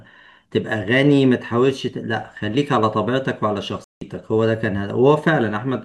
تبقى غني ما تحاولش ت... لا خليك على طبيعتك وعلى شخصيتك هو ده كان هذا هو فعلا احمد